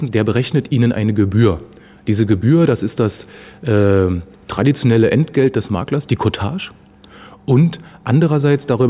der berechnet Ihnen eine Gebühr. Diese Gebühr, das ist das äh, traditionelle Entgelt des Maklers, die Cottage. Und andererseits darüber